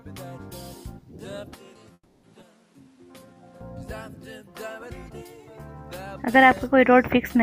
अगर आपका कोई रोड फिक्स